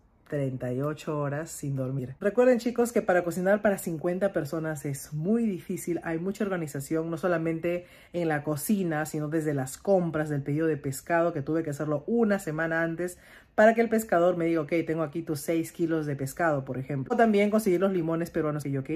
38 horas sin dormir. Recuerden chicos que para cocinar para 50 personas es muy difícil, hay mucha organización, no solamente en la cocina, sino desde las compras del pedido de pescado que tuve que hacerlo una semana antes para que el pescador me diga, ok, tengo aquí tus 6 kilos de pescado, por ejemplo. O también conseguir los limones peruanos que yo